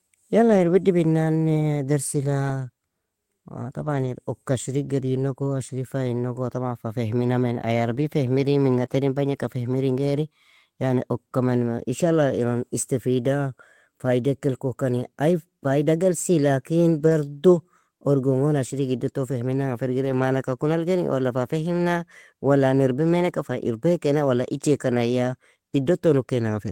يلا ir widibinane dersila طبعا ir ok ashri gerinogo, ashri fayinogo, طبعا fa fehminami ay arabi fehmiri, minga terin bagneka fehmirin gairi, yani oka man ان شاء الله iron istafidaa faideak elkokani ay faidag elsi, lakin berdu orgon gon ashrig iddoton fehminanga firgiri manaka kunal geni wala fa fehimna? Wala an irbimaineka fa irbeakina? Wala icheaka naiya? Iddoton ukainaga